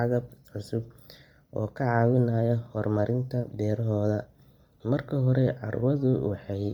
agab cusub oo ka caawinaya horumarinta beerahooda. Marka hore, carwadu waxay